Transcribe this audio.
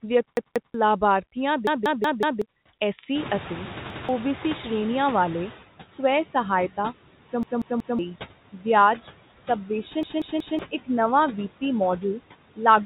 ਵਿਅਕਤੀਗਤ ਲਾਭਾਰਥੀਆਂ ਦੇ ਨਾਲ ਨਾਲ ਐੱਸ ਸੀ ਅਤੇ ਓ ਬੀ ਸੀ ਸ਼੍ਰੇਣੀਆਂ ਵਾਲੇ ਸਵੈ ਸਹਾਇਤਾ ਸਮੂਹਾਂ ਲਈ ਵਿਆਜ ਸਬਵੈਂਸ਼ਨ ਲਈ ਇੱਕ ਨਵਾਂ ਵਿੱਤੀ ਮਾਡਲ ਲਾਗੂ